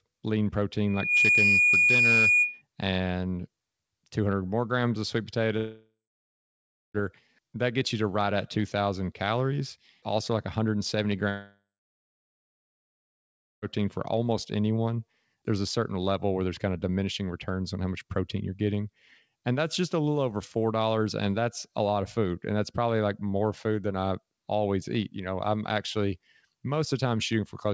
lean protein like chicken for dinner and 200 more grams of sweet potatoes butter that gets you to right at 2000 calories also like 170 grams protein for almost anyone there's a certain level where there's kind of diminishing returns on how much protein you're getting. And that's just a little over $4. And that's a lot of food. And that's probably like more food than I always eat. You know, I'm actually most of the time shooting for close